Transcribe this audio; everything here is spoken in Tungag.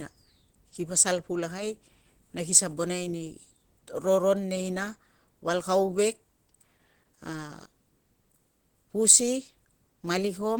ki pasal pulakai na ki sabonai ni roron nei- na val kauvek, pusi, malikom.